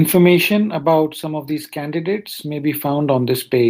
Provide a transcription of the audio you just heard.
Information about some of these candidates may be found on this page.